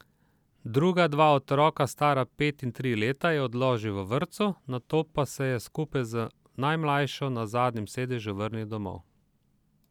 Druga dva otroka, stara pet in tri leta, je odložil v vrtcu, nato pa se je skupaj z najmlajšo na zadnjem sedežu vrnil domov.